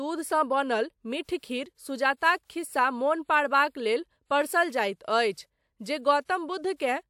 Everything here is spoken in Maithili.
दूध सँ बनल मीठ खीर सुजाताक खिस्सा मोन पाड़बाक लेल परसल जाइत अछि, जे गौतम बुद्धकेँ